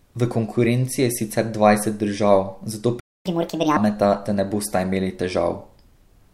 V konkurenci je sicer dvajset držav, zato Primorki verjameta, da ne bosta imeli težav.